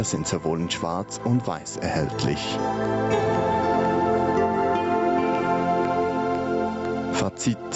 sind sowohl in Schwarz und Weiß erhältlich. Fazit: